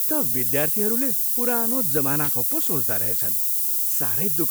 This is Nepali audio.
त विद्यार्थीहरूले पुरानो जमानाको पो सोच्दा रहेछन्। साह्रै दुःख